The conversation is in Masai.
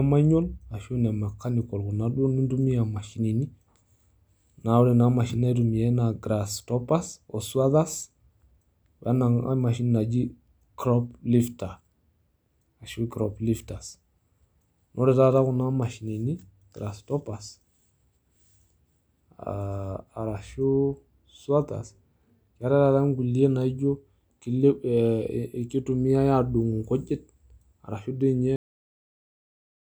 manual ashu ina mechanical kuna duoo nintumia imashinini . naa ore naa imashinini naitumiyay naa grass stoppers o swazers o ena mashini naji crop lifter ashu crop lifters. ore taata kuna mashinini grass stoppers aa arashu swazers eetae taata nkulie naijo kilep kitumiayay adung nkujit ashu dii inye